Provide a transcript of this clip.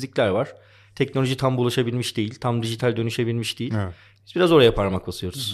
var. Teknoloji tam ulaşabilmiş değil, tam dijital dönüşebilmiş değil. Evet. Biz biraz oraya parmak basıyoruz.